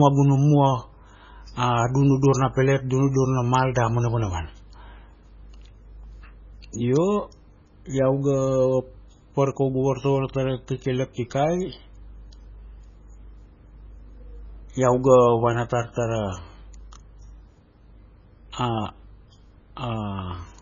a gunumu, a dunudur na pelet, a dunudur na mal damana vana vana. Io iau ga vapar kaugu vartovo ara ta ra kiki laptikai, iau ga vana tar ta ra